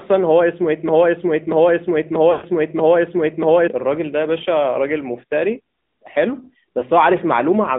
اصلا هو اسمه هيتمانز الراجل ده يا باشا راجل مفتري حلو بس هو عارف معلومه عن